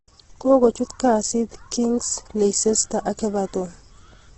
Kokochut kasit Giggs ing' Leicester ak Everton.